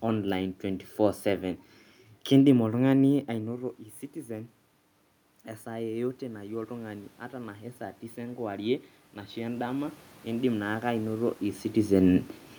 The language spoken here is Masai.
online, twenty-four seven. Kidim oltung'ani ainoto ecitizen esaa yeyote nayeu oltung'ani ata anahe saa tisa enkuwarie, anashu endama, indim naake ainoto ecitizen